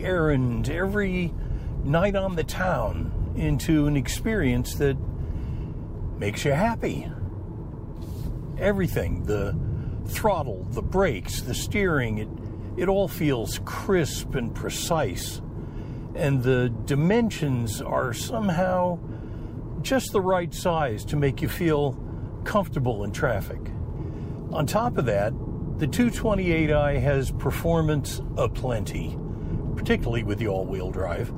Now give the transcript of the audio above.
errand, every night on the town into an experience that makes you happy. Everything, the throttle, the brakes, the steering, it, it all feels crisp and precise. And the dimensions are somehow just the right size to make you feel comfortable in traffic. On top of that, the 228i has performance aplenty, particularly with the all wheel drive